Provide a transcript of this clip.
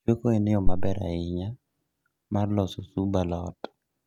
Chweko en yoo maber ahinya mar loso sub alot